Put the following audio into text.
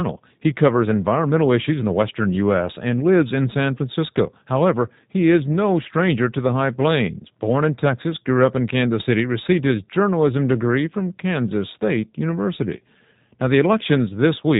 Journal. He covers environmental issues in the western U.S. and lives in San Francisco. However, he is no stranger to the high plains. Born in Texas, grew up in Kansas City, received his journalism degree from Kansas State University. Now, the elections this week